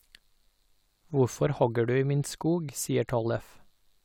"Hvorfor hogger du i min skog?" sier Tollef.